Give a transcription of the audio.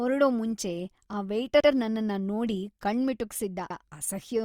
ಹೊರಡೋ ಮುಂಚೆ ಆ ವೇಯ್ಟರ್ ನನ್ನನ್ನ ನೋಡಿ ಕಣ್ಣ್ ಮಿಟುಕಿಸ್ದ.‌ ಅಸಹ್ಯದೋನು..